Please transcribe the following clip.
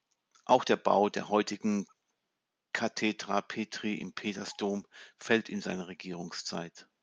Auch der Bau der heutigen Cathedra Petri im Petersdom fällt in seine Regierungszeit.